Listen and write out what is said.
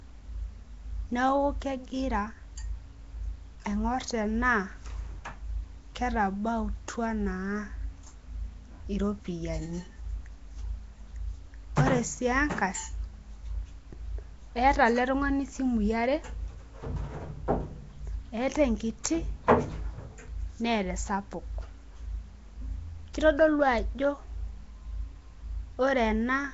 neaku kegira aingur tanaa ketabautua iropiyiani ore ai enkae eeta eletungani simui are eeta enkiti neeta esapuk kitadolu ajo ore ena.